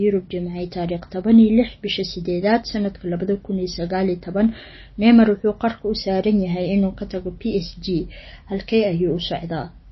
Yurub Jimce tariq taban iyo lix bisha sidedad sanadka labada kun iyo sagal iyo taban Neymar wuxuu qarka u saaran yahay inuu ka tago PSG' - Halkee ayuu u socdaa?